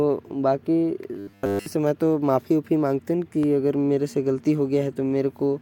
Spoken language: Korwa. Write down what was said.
माफ़ी ही